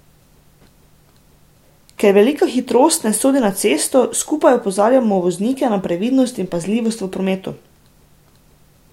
Ker velika hitrost ne sodi na cesto, skupaj opozarjamo voznike na previdnost in pazljivost v prometu.